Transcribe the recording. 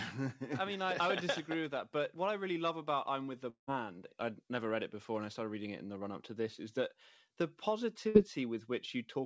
I mean, I, I, would disagree with that. But what I really love about I'm with the band, I'd never read it before and I started reading it in the run up to this, is that the positivity with which you talk